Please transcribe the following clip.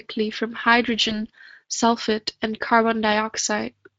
from hydrogen, sulfate and carbon dioxide.